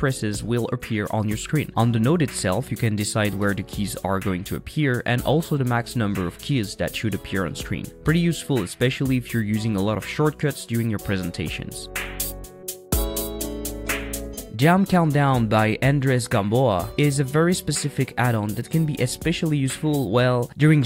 presses will appear on your screen. On the node itself, you can decide where the keys are going to appear and also the max number of keys that should appear on screen. Pretty useful especially if you're using a lot of shortcuts during your presentations. Jam Countdown by Andres Gamboa is a very specific add-on that can be especially useful, well, during